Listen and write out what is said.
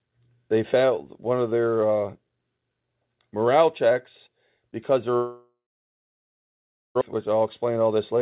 they failed one of their uh, morale checks because they're which I'll explain all this